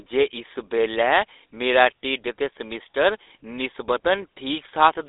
जे इस बेल्लै मेरा ढिड्ड ते समैस्टर निस्बतन ठीक साथ